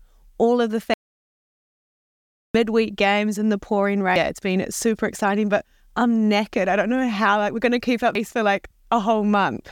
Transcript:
all of the fans midweek games in the pouring rain. yeah, it's been super exciting, but I'm knackered. I don't know how like we're going to keep up pace for like a whole month.